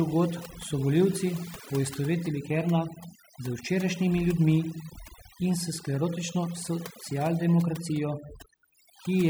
drugod so volivci poistovetili Kerna z včerajšnjimi ljudmi in s sklerotično socialdemokracijo, ki ji